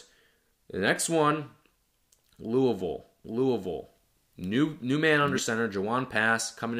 The next one, Louisville. New new man under center, Jawon Pass coming